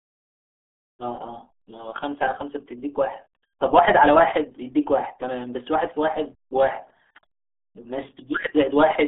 اه اه ما هو خمسة على خمسة بتديك واحد طب واحد على واحد بيديك واحد تمام بس واحد في واحد بواحد ماشي طب واحد زائد واحد